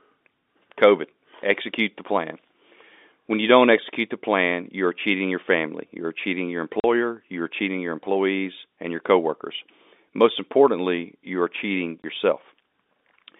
COVID. Execute the plan. When you don't execute the plan, you're cheating your family, you're cheating your employer, you're cheating your employees and your coworkers. Most importantly, you are cheating yourself.